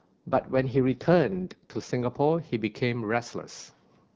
but when he returned to Singapore he became restless